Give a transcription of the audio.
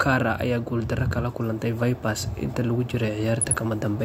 ayaa guuldaro kala kulantay Vipers intii lagu jiray ciyaarta kamadanbesta